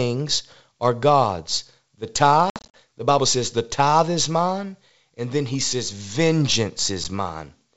things are God's the tithe, the Bible says, the tithe is mine, and then he says, vengeance is mine.